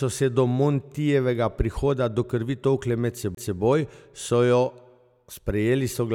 so se do Montijevega prihoda do krvi tolkle med seboj, so jo sprejeli